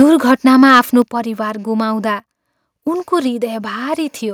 दुर्घटनामा आफ्नो परिवार गुमाउँदा उनको हृदय भारी थियो।